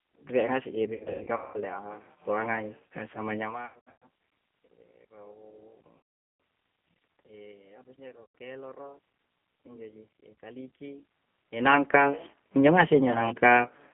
rie' ngase'a ji ri dallekang balla'a kuangai. Bansa manya-manya, raung apasse injo? Raung keloro, injo ji. E kaliki, e nangka, injo ngase' injo nangka.